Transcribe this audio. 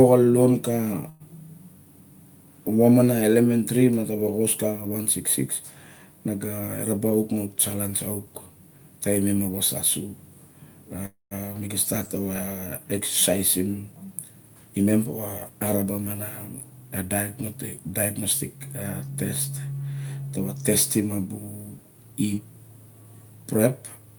xa luluon ka xa 166. Na ga eraba uk ma challenge auk ka vimem pawa araba ma na dysmetic, dysmetic a test, ta wa testim a bu. E prep